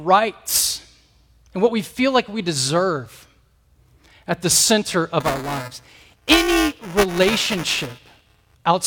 rights and what we feel like we deserve at the center of our lives. Any relationship